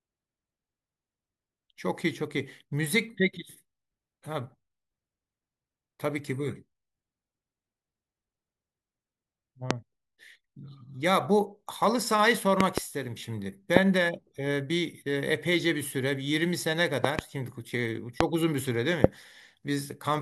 Çok iyi çok iyi. Müzik peki. Ha, tabii ki buyur. Ha. Ya bu halı sahayı sormak isterim şimdi. Ben de e, bir e, epeyce bir süre bir 20 sene kadar şimdi şey, çok uzun bir süre değil mi? Biz